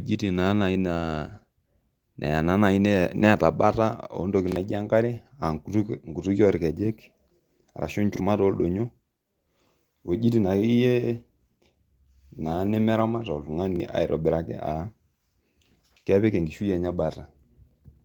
iwejitin naijio netii enkare, aa inkutikie oo ilkejek ashu ichumat oo ilodonyio, iwejitin akeyie nemaramat oltungani, aitobiraki aa kepik enkishui enye bata.